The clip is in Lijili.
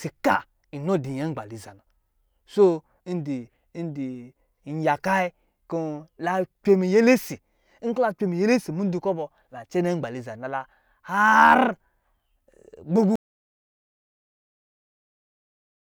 ka inɔ di nyɛ ngbaliza na. Soo ndi ndi n yaka yi kɔ̄ la cwe miyɛlɛ si, nkɛ la cwe miyɛlɛ si mudud kɔ̄ bɔ, la cɛnɛ ngbaliza nala harr gbogbo